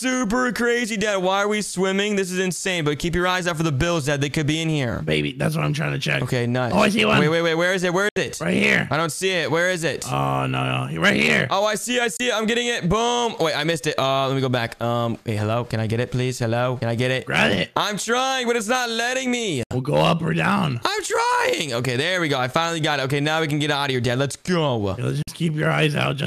super crazy, Dad. Why are we swimming? This is insane. But keep your eyes out for the bills, Dad. They could be in here. Baby, that's what I'm trying to check. Okay, nice. Oh, I see one. Wait, wait, wait. Where is it? Where it? Right here. I don't see it. Where is it? Oh, no, no. Right here. Oh, I see. I see it. I'm getting it. Boom. Wait, I missed it. Uh, let me go back. Um, hey, hello? Can I get it, please? Hello? Can I get it? Grab it. I'm trying, but it's not letting me. We'll go up or down. I'm trying. Okay, there we go. I finally got it. Okay, now we can get out of here, Dad. Let's go. Okay, let's just keep your eyes out just